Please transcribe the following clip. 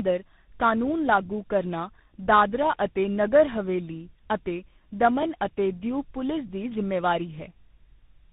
ਅੰਦਰ ਕਾਨੂੰਨ ਲਾਗੂ ਕਰਨਾ ਦਾਦਰਾ ਅਤੇ ਨਗਰ ਹਵੇਲੀ ਅਤੇ ਦਮਨ ਅਤੇ ਦਿਊ ਪੁਲਿਸ ਦੀ ਜ਼ਿੰਮੇਵਾਰੀ ਹੈ।